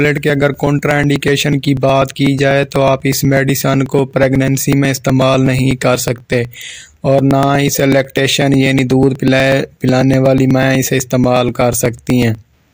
के अगर कॉन्ट्राइंडेशन की बात की जाए तो आप इस मेडिसन को प्रेगनेंसी में इस्तेमाल नहीं कर सकते और ना इसे लैक्टेशन यानी दूध पिलाए पिलाने वाली माएँ इसे इस्तेमाल कर सकती हैं